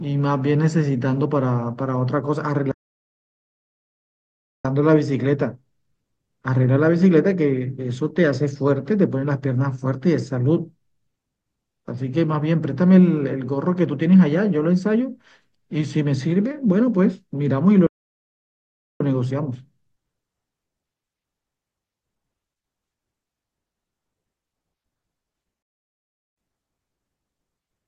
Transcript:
y más bien necesitando para, para otra cosa, arreglando la bicicleta. Arreglar la bicicleta, que eso te hace fuerte, te pone las piernas fuertes y es salud. Así que más bien, préstame el, el gorro que tú tienes allá, yo lo ensayo y si me sirve, bueno, pues miramos y lo negociamos.